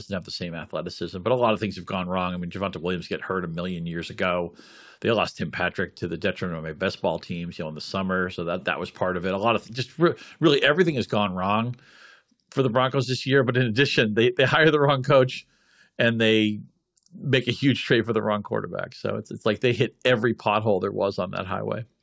doesn't have the same athleticism, but a lot of things have gone wrong. I mean, Javonte Williams got hurt a million years ago. They lost Tim Patrick to the detriment of my best ball teams, you know, in the summer. So that, that was part of it. A lot of just re- really everything has gone wrong for the Broncos this year. But in addition, they, they hire the wrong coach and they make a huge trade for the wrong quarterback. So it's, it's like they hit every pothole there was on that highway.